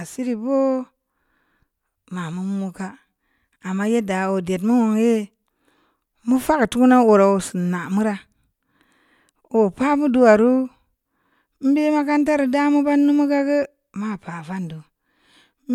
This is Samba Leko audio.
siri go mamun muka amə yəddə dəmu lnyi mu fang turu wuru seunə murə opa vundo nguru mbe mə makarantar dəbu mugannu mukə gə mapa vandə